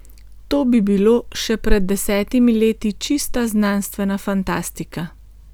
To bi bilo še pred desetimi leti čista znanstvena fantastika.